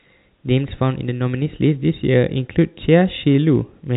Names found in The nominees' list This Year include Chia Shi Lu Mary